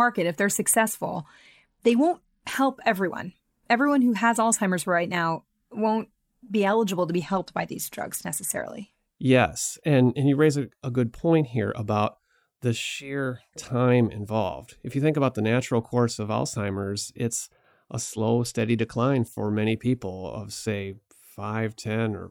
market if they're successful, they won't help everyone. Everyone who has Alzheimer's right now won't be eligible to be helped by these drugs necessarily. Yes. And, and you raise a, a good point here about the sheer time involved. If you think about the natural course of Alzheimer's, it's a slow, steady decline for many people of, say, 5, 10, or